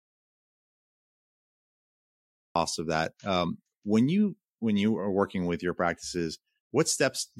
cost of that. Um, when you when you are working with your practices, what steps